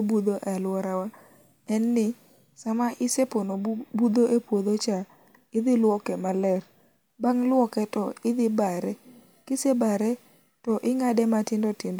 budho e alworawa en ni sama isepono budho e puodhocha, idhi ilwoke maler, bang' lwoke to idhi bare, kisebare to ing'ade matindo tindo